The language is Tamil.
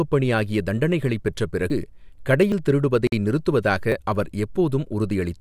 பணி ஆகிய தண்டனைகளைப் பெற்ற பிறகு கடையில் திருடுவதை நிறுத்துவதாக அவர் எப்போதும் உறுதியளித்துள்ளார்.